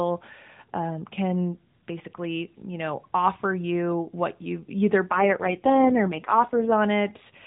um, can basically, you know, offer you what you either buy it right then or make offers on it.